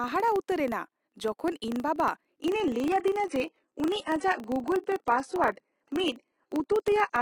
ᱦᱟᱦᱟᱲᱟ ᱩᱛᱟᱹᱨ ᱮᱱᱟ ᱡᱚᱠᱷᱚᱱ ᱤᱧ ᱵᱟᱵᱟ ᱤᱧ ᱮ ᱞᱟᱹᱭ ᱟᱹᱫᱤᱧᱟ ᱡᱮ ᱩᱱᱤ ᱟᱡᱟᱜ ᱜᱩᱜᱩᱞ ᱯᱮ ᱯᱟᱥᱳᱣᱟᱨᱰ ᱢᱤᱫ ᱩᱛᱩᱛᱮᱭᱟᱜ